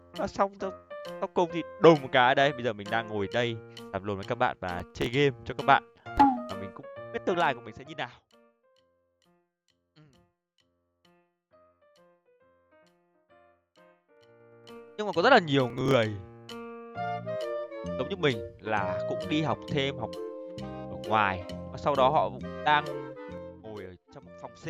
và xong sau sau cùng thì đùng một cái đây bây giờ mình đang ngồi đây làm lồn với các bạn và chơi game cho các bạn và mình cũng biết tương lai của mình sẽ như nào nhưng mà có rất là nhiều người giống như mình là cũng đi học thêm học ở ngoài và sau đó họ cũng đang ngồi ở trong một phòng